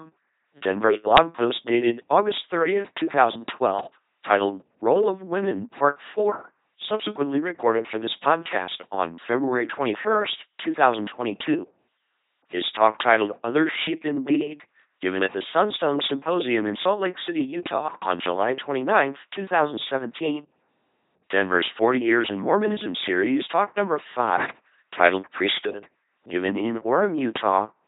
Denver's blog post dated August 30th, 2012 titled Role of Women Part 4, subsequently recorded for this podcast on February 21st, 2022. His talk titled Other Sheep Indeed, given at the Sunstone Symposium in Salt Lake City, Utah on July 29, 2017. Denver's 40 Years in Mormonism series, talk number 5, titled Priesthood, given in Orem, Utah